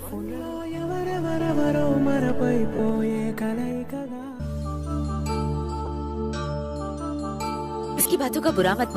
बातों का बुरा मत